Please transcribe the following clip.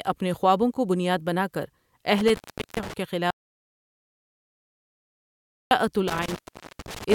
اپنے خوابوں کو بنیاد بنا کر کے خلاف قراۃ